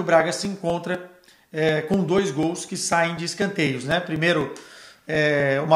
o Braga se encontra é, com dois gols que saem de escanteios. Né? Primeiro, é, uma